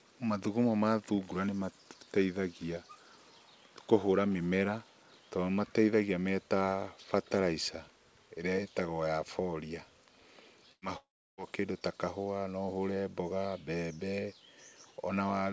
mathugumo ma thungura nĩ mateithagia kũhũra mĩmera tondũ nĩ mateithagia meta bataraitha ĩrĩa ĩtagwo ya Boria. Nĩmahũragwo kĩndũ ta kahũa, no ũhũre mboga, mbembe ona waru